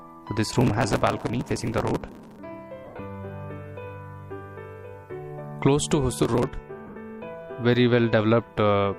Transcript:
so this room has a balcony facing the road close to hosur road very well developed uh,